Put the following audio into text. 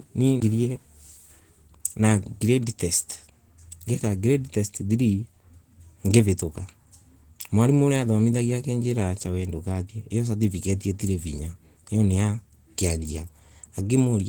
nanderirie na grade test ngeka grade three na ngivi tuka mwalimu uria athomithagia akimbira ati io certificate iti vinya ngimuria